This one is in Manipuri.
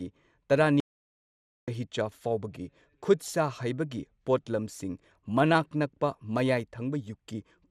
ꯇꯔꯥꯅꯤꯄꯥꯟ ꯆꯍꯤꯆꯥ ꯐꯥꯎꯕꯒꯤ ꯈꯨꯠ ꯁꯥ ꯍꯩꯕꯒꯤ ꯄꯣꯠꯂꯝꯁꯤꯡ, ꯃꯅꯥꯛ ꯅꯛꯄ ꯃꯌꯥꯏ ꯊꯪꯕ ꯌꯨꯒꯀꯤ